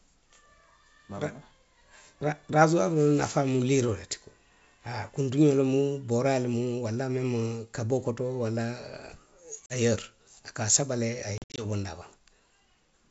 Ra, raasuwaaroo la nafaa mu liiroo le ti. haa, kuntiňoo lemu, booraa lemu, walla memu kaboo koto, walla ayoori, a ka a saba le, a ye tio bondi a bala